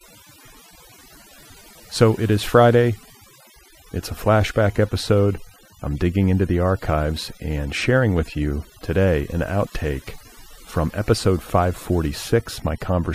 So it is Friday. It's a flashback episode. I'm digging into the archives and sharing with you today an outtake from episode 546, my